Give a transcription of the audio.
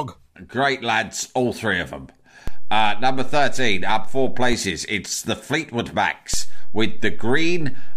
Great lads, all three of them. Uh, number 13, up four places. It's the Fleetwood Macs with the Green